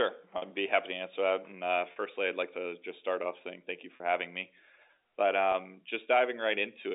Sure, I'd be happy to answer that. And uh, firstly, I'd like to just start off saying thank you for having me. But um, just diving right into